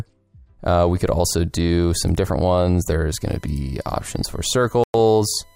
Uh, we could also do some different ones. There's gonna be options for circles